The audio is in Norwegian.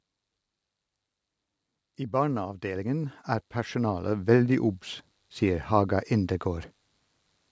I barneavdelingen er personalet veldig obs, sier Haga Indergaard.